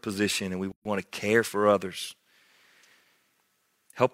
position and we want to care for others. Help